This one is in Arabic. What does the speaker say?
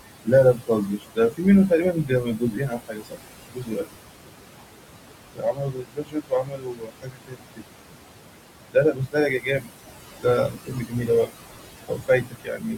لا لا بتهزر ده في منه تقريبا ج- جزئين او حاجه صح مش جزء واحد عملوا دايفرجنت وعملوا حاجه تاني كده لا لا بس ده جامد لا لا فيلم جميل أوي على فكرة فايتك يعني